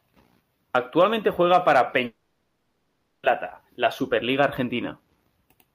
Actualmente juega para Peñarol Plata la SuperLiga Argentina.